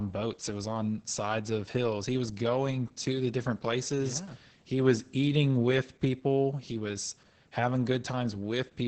boats, it was on sides of hills. He was going to the different places. Yeah. He was eating with people. He was having good times with